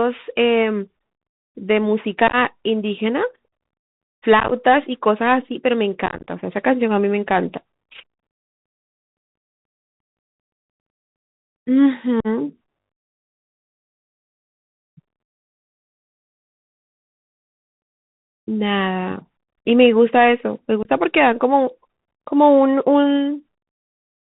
em, de música indígena, flautas y cosas así, pero me encanta. O sea, esa canción a mí me encanta. Ujú, nada. Y me gusta eso. Me gusta porque dan como, como un, un,